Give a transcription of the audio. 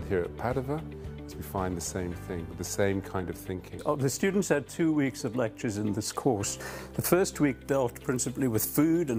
here at Padova we find the same thing, the same kind of thinking. Oh, the students had two weeks of lectures in this course. The first week dealt principally with food and